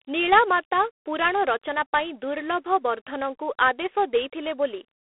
ନୀଳାମାତା ପୁରାଣ ରଚନା ପାଇଁ ଦୁର୍ଲଭବର୍ଦ୍ଧନଙ୍କୁ ଆଦେଶ ଦେଇଥିଲେ ବୋଲି